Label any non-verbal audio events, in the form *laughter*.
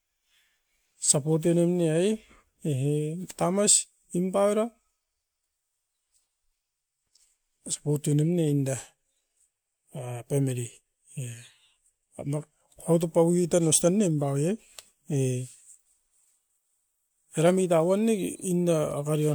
Sapotenin e ai, e tamas nimpaira *noise* sapotinuim ne ninda a pemili. *hesitation* Autop paui utan ostan ne nimbaoie e eram muiita wan ne inda akarion.